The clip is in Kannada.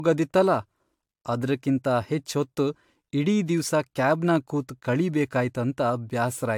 ಹೋಗದಿತ್ತಲಾ ಅದ್ರಕಿಂತಾ ಹೆಚ್ಚ್ ಹೊತ್ತ್ ಇಡೀ ದಿವ್ಸ ಕ್ಯಾಬ್ನ್ಯಾಗ್ ಕೂತ್ ಕಳೀಬೇಕಾಯ್ತಂತ ಬ್ಯಾಸ್ರಾಯ್ತು.